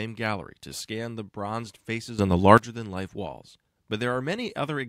Fame gallery to scan the bronzed faces on the larger than life walls. But there are many other